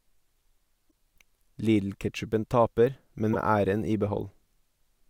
Lidl-ketchupen taper, men med æren i behold.